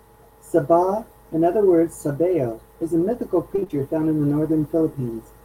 Sabaw, in other words Sah-Bao, is a mythical creature found in the Northern Philippines.